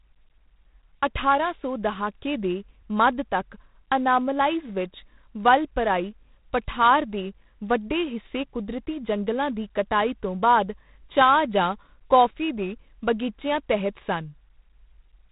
ਅਠਾਰਾਂ ਸੌ ਦਹਾਕੇ ਦੇ ਮੱਧ ਤੱਕ, ਅਨਾਮਲਾਈਜ਼ ਵਿੱਚ ਵਲਪਰਾਈ ਪਠਾਰ ਦੇ ਵੱਡੇ ਹਿੱਸੇ ਕੁਦਰਤੀ ਜੰਗਲਾਂ ਦੀ ਕਟਾਈ ਤੋਂ ਬਾਅਦ ਚਾਹ ਜਾਂ ਕੌਫੀ ਦੇ ਬਗੀਚਿਆਂ ਤਹਿਤ ਸਨ।